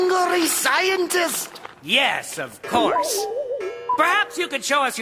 angry scientist. Yes, of course. Perhaps you could show us